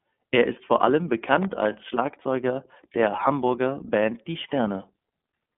Er ist vor allem bekannt als Schlagzeuger der Hamburger Band Die Sterne.